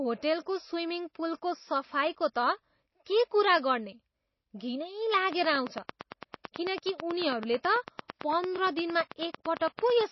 होटेलको स्विमिङ पुलको सफाइको त के कुरा गर्ने, घिनै लागेर आउँछ किनकि उनीहरूले त पन्ध्र दिनमा एकपटक पो